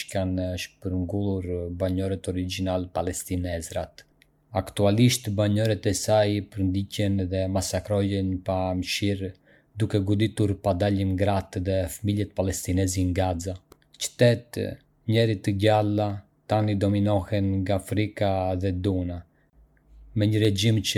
që kanë shpërngulur banorët origjinalë Palestinesrat. Aktualisht, banorët e saj përndjekin dhe masakrojnë pa mëshirë, duke goditur pa dallim gratë dhe fëmijët Palestinesi in Gaza. Qytetet, njëherë të gjalla, tani dominohen nga frika dhe dhuna, me një regjim që